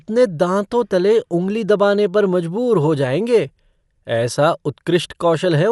अपने दाँतों तले उँगली दबाने पर मजबूर हो जाएँगे, ऐसा उत्कृष्ट कौशल है